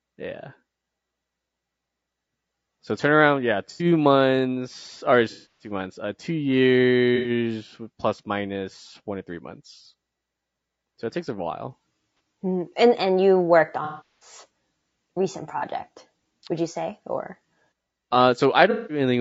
Yeah. So turnaround, yeah, two months. Or months. Uh, two years plus minus one to three months. So it takes a while. Mm, and and you worked on this recent project, would you say, or? Uh, so I anything